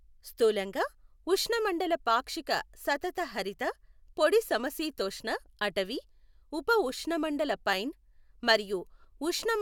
స్థూలంగా, ఉష్ణమండల పాక్షిక సతత హరిత, పొడి సమశీతోష్ణ అటవీ, ఉప ఉష్ణమండల పైన్, మరియు ఉష్ణమండల